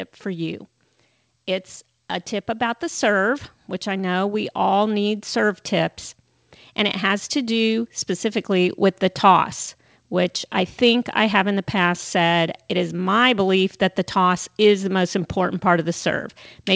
tip for you. It's a tip about the serve, which I know we all need serve tips, and it has to do specifically with the toss which I think I have in the past said it is my belief that the toss is the most important part of the serve. Maybe